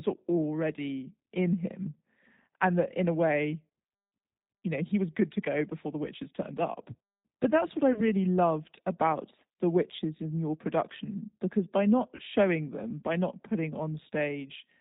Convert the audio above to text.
already in him. And that in a way, you know, he was good to go before the witches turned up. But that's what I really loved about the witches in your production, because by not showing them, by not putting on stage